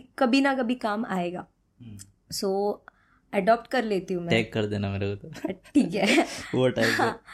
कभी ना कभी काम आएगा सो hmm. अडॉप्ट कर लेती हूँ टैग कर देना मेरे को तो ठीक है वो टाइप हाँ,